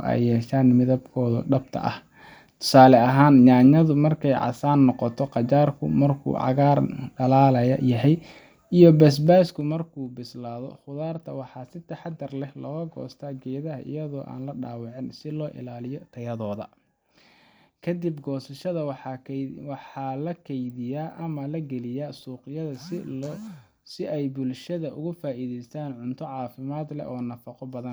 ay yeeshaan midabkooda dhabta ah – tusaale ahaan, yaanyadu marka ay casaan noqoto, qajaarku markuu cagaar dhalaalaya yahay, iyo basbaaska markuu bislaado. khudartan waxaa si taxaddar leh looga goostaa geedaha iyadoo aan la dhaawicin, si loo ilaaliyo tayadooda. Kadib goosashada, waxaa la kaydiyaa ama la geeyaa suuqyada si ay bulshada ugu faa’iideeystaan cunto caafimaad leh oo nafaqo badan